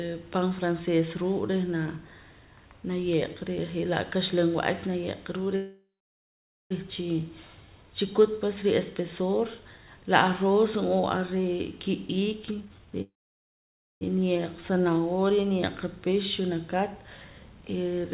pan frances ruu' reh naa naye'qa je'laa kaxlan wa'ak naye'qa ruu' reh chi chikut pues ri'espesor la arroz n'oo ar re' ki' iik niye'qa zanahoria niye'qa pix xunakat